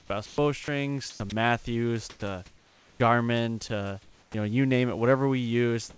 Best Bowstrings to Mathews to Garmin to you know, you name it, whatever we use,